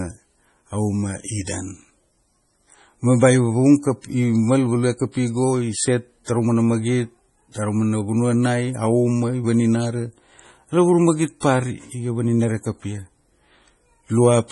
a uma iden. Ma ba i vung kap, i mal value kapi go i set taraumana magit daraumana vunuainai, aumana vaninara lavur magit par iga vaninare kapia lua pi